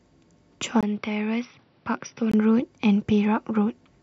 Chuan Terrace Parkstone Road and Perak Road